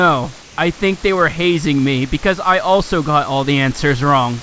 know. I think they were hazing me because I also got all the answers wrong,